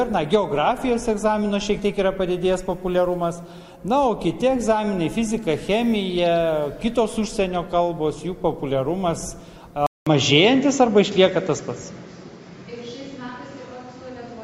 na, geografijos egzamino šiek tiek yra padidėjęs populiarumas. Na, o kiti egzaminai - fizika, chemija, kitos užsienio kalbos, jų populiarumas e, mažėjantis arba išlieka tas pats.